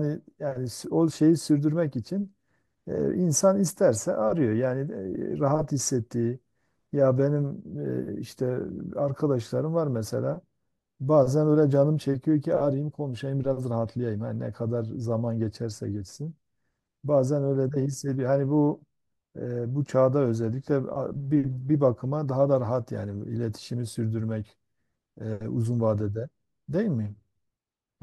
Hani yani sü- o şeyi sürdürmek için e, insan isterse arıyor. Yani e, rahat hissettiği ya benim e, işte arkadaşlarım var mesela. Bazen öyle canım çekiyor ki arayayım konuşayım biraz rahatlayayım. Hani ne kadar zaman geçerse geçsin. Bazen öyle de hissediyor. Hani bu e, bu çağda özellikle a- bir, bir bakıma daha da rahat yani iletişimi sürdürmek e, uzun vadede. Değil mi?